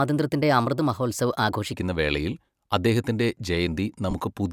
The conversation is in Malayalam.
സ്വാതന്ത്ര്യത്തിന്റെ അമൃത് മഹോത്സവ് ആഘോഷിക്കുന്ന വേളയിൽ അദ്ദേഹത്തിന്റെ ജയന്തി നമുക്ക് പുതിയ